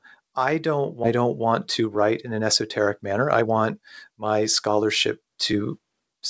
I don't want I don't want to write in an esoteric manner. I want my scholarship to